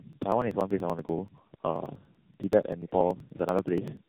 Taiwan is one place I want to go uh Tibet and Nepal is another place